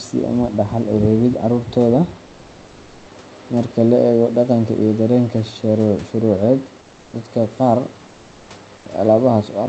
ama dhaxal u reebid carruurtooda. Marka la eego dhaqanka iyo dareenka shucuureed, dadka qaar waxay alaabahaas u